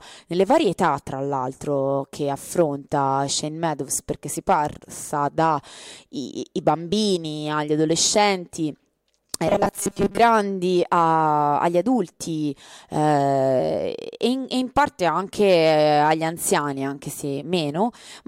nelle varietà tra l'altro che affronta Shane Meadows perché si passa dai bambini agli adolescenti ai ragazzi più grandi, a, agli adulti eh, e, in, e, in, parte anche eh, agli anziani, anche se meno,